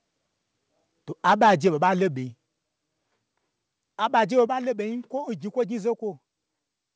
to aɓo aje ɓa ɓa loɓe, aɓe ajen ɓa ɓa lo ɓonyi kwo n gnyi kwo gnyi zokwo,